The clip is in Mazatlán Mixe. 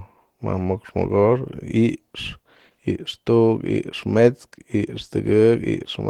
majk mo'ox mogoxkë, i'ixë, i'ixë tu'uk, i'ixë mets'kë, i'ixë tëgëk, i'ixë